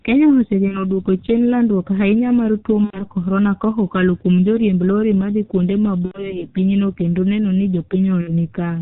Kenya osegeno duoko chien landruok ahinya mar tuo corona kaokalo kuom joriemb lorry ma dhi kuonde maboyo e pinyno kendo neno ni jopiny no nikare